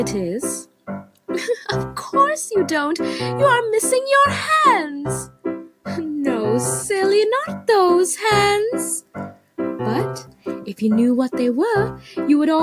it is? of course you don't. You are missing your hands. No, silly, not those hands. But if you knew what they were, you would